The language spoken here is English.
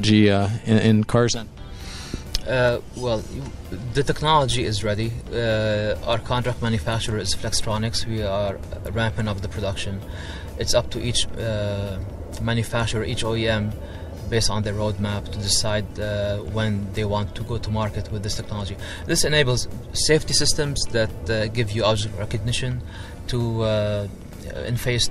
uh, in, in, cars then? Uh, well, the technology is ready. Uh, our contract manufacturer is Flextronics. We are ramping up the production. It's up to each uh, manufacturer, each OEM, based on their roadmap, to decide uh, when they want to go to market with this technology. This enables safety systems that give you object recognition to uh, in phase